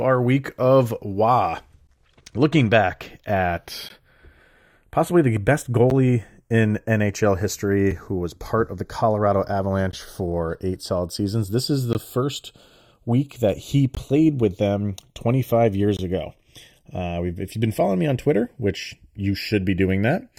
our week of Roy, looking back at possibly the best goalie in NHL history who was part of the Colorado Avalanche for eight solid seasons. This is the first week that he played with them 25 years ago. Uh, if you've been following me on Twitter, which you should be doing that,